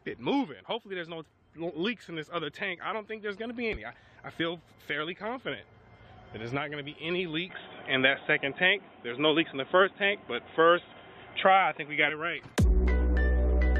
it moving. Hopefully there's no leaks in this other tank, I don't think there's gonna be any. I, I feel fairly confident that there's not gonna be any leaks in that second tank. There's no leaks in the first tank, but first try, I think we got it right.